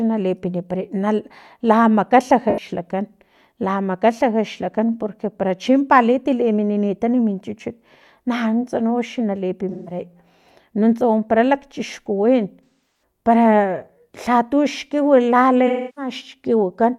na lipiniparay na lamakalhaj xlakan lamakalhaj xlakan porque para chi palit liminitan mi chuchut na nuntsa no xa nalipinparay nuntsa wampara lakchixkuwin para lhatux kiw lalenima xkiwikan